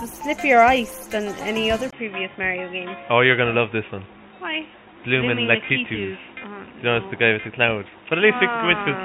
slippier ice than any other previous Mario games. Oh, you're gonna love this one. Why? Blooming, Lakitus. Like oh, no. You know, it's the guy with the cloud. But at least oh. we can go into his